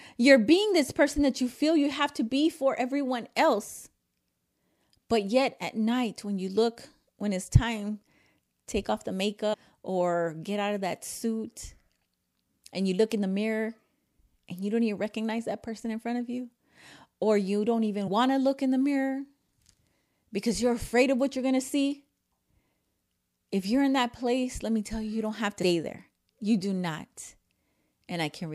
You're being this person that you feel you have to be for everyone else. But yet at night when you look when it's time take off the makeup or get out of that suit and you look in the mirror and you don't even recognize that person in front of you or you don't even want to look in the mirror because you're afraid of what you're going to see, if you're in that place, let me tell you, you don't have to stay there. You do not. And I can